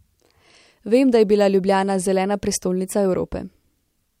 Vem, da je bila Ljubljana zelena prestolnica Evrope.